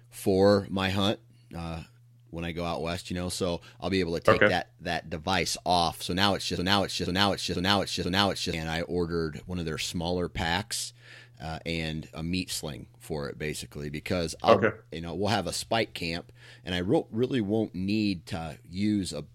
for my hunt uh, when i go out west you know so i'll be able to take okay. that that device off so now it's just and i ordered one of their smaller packs uh, and a meat sling for it basically because I'll, okay. you know we'll have a spike camp and i re- really won't need to use a